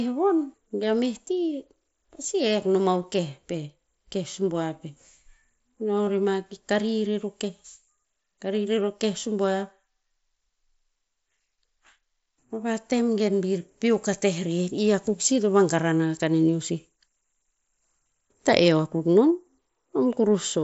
von, ge a meh ti, pasi hek noma o keh peh, keh subuav peh. No rema ki kari rer o keh. Kari rer o keh subuav. Pama tem gen bir peok ateh rer i akuk si to vagaran akah kaneneo sih. Ta eo akuk non, nom kurus